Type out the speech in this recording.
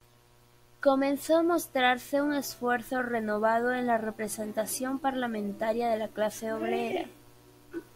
Comenzó a mostrarse un esfuerzo renovado en la representación parlamentaria de la clase obrera.